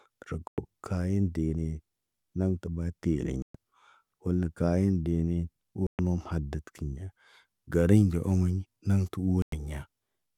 coko, kayen denee, naŋg tuɓa tiɲere Wola kayin dini, wurnom hadat kiɲa. Galiɲ ɟo omoɲa, naŋg tu oneɲa.